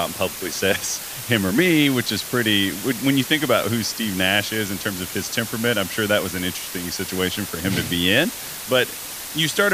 and publicly says him or me, which is pretty. When you think about who Steve Nash is in terms of his temperament, I'm sure that was an interesting situation for him to be in. But you start